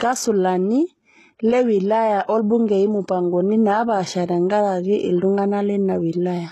ilkansulani le wilaya olbungei mupangoni naapasha tenkaraki ltung'ana le ina wilaya